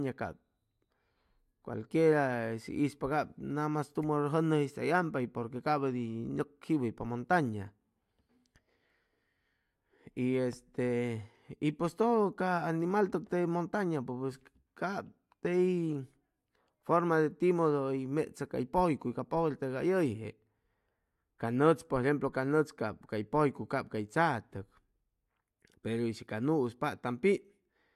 cap cualquiera hʉy ispa cap nadamas tumʉ jʉnʉmpa hʉy ampa y cap porque cap ʉdi nʉcjiwuhʉypa montaña y este y pʉs todo ca animal tʉg teg montaña cap tey forma de timodo hʉy mechʉ cay pʉycuy ca pobre tʉgay hʉyje ca nʉtz por ejemplo ca nʉtz cay pʉycuy cap cay tzatʉk pero y shi ca nuu hʉy patam pit